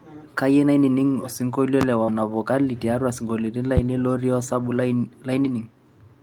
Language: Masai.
kayie naning osiinkolio le wanavokali tiatua sinkolioitin lainei looti osabu lainining